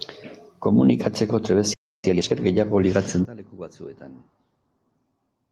Komunikatzeko trebeziari esker gehiago ligatzen da leku batzuetan.